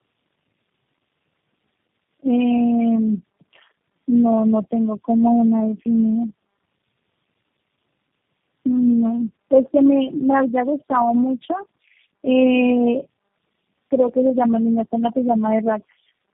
Em, no, no tengo como una definida. No. Pues que me, me haya gustado mucho. eh, creo que se llama El niño con la pijama de rayas.